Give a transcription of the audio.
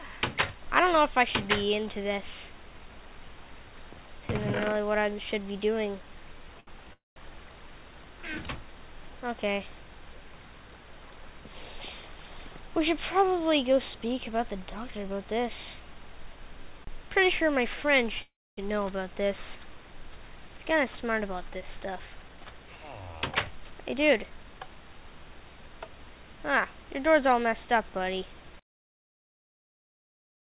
I don't know if I should be into this. This isn't really what I should be doing. Okay. We should probably go speak about the doctor about this. Pretty sure my friend should know about this. He's kinda smart about this stuff. Hey dude. Ah, your door's all messed up, buddy.